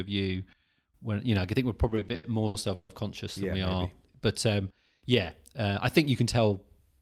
of you. When you know, I think we're probably a bit more self conscious than yeah, we maybe. are. But um, yeah, uh, I think you can tell